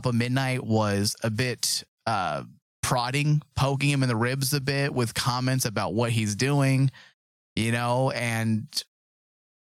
Midnite was a bit uh, prodding, poking him in the ribs a bit with comments about what he's doing, you know, and